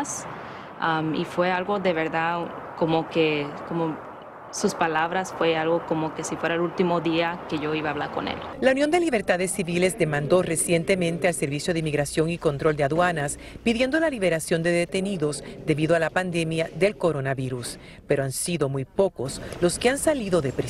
más. y fue algo de verdad como que, como sus palabras fue algo como que si fuera el último día que yo iba a hablar con él. La Unión de Libertades Civiles demandó recientemente al Servicio de Inmigración y Control de Aduanas pidiendo la liberación de detenidos debido a la pandemia del coronavirus, pero han sido muy pocos los que han salido de